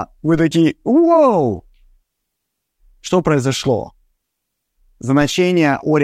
вы такие, вау, что произошло? Значение о